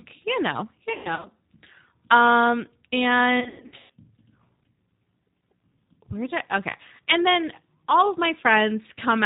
You know, you know. Um and where did I, okay. And then all of my friends come